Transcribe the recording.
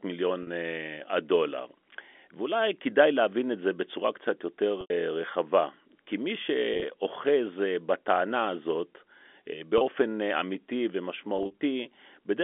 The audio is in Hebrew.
מיליון אה, הדולר. ואולי כדאי להבין את זה בצורה קצת יותר רחבה, כי מי שאוחז בטענה הזאת, באופן אמיתי ומשמעותי, בדרך